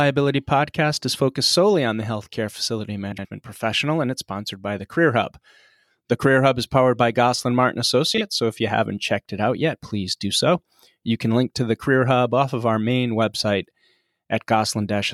Reliability Podcast is focused solely on the healthcare facility management professional, and it's sponsored by the Career Hub. The Career Hub is powered by Goslin Martin Associates, so if you haven't checked it out yet, please do so. You can link to the Career Hub off of our main website at goslin